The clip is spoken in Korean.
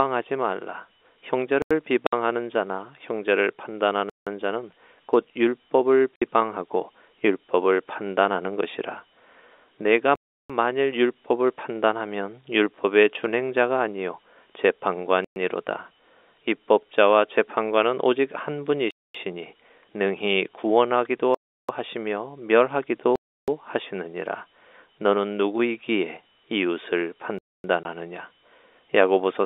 비방하지 말라. 형제를 비방하는 자나 형제를 판단하는 자는 곧 율법을 비방하고 율법을 판단하는 것이라. 내가 만일 율법을 판단하면 율법의 준행자가 아니요 재판관이로다. 입법자와 재판관은 오직 한 분이시니 능히 구원하기도 하시며 멸하기도 하시느니라. 너는 누구이기에 이웃을 판단하느냐? 야고보서